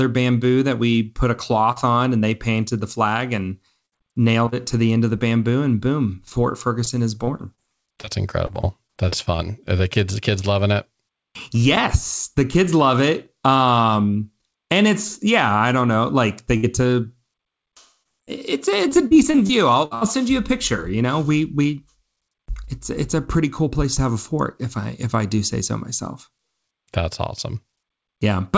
bamboo that we put a cloth on and they painted the flag and nailed it to the end of the bamboo and boom, Fort Ferguson is born. That's incredible. That's fun. Are the kids the kids loving it? Yes, the kids love it. Um, and it's yeah, I don't know, like they get to it's a, it's a decent view. I'll I'll send you a picture, you know. We we it's it's a pretty cool place to have a fort if I if I do say so myself. That's awesome yeah. But